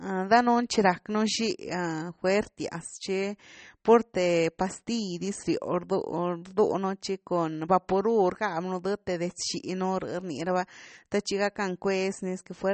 danuun tchi rack nú xi fuertias tchi purthe pastill dis rio rdunú tchi cun vaporub rgaby nú dëthe detz xinú rh rniraba the tchi gacka cuez ni, esque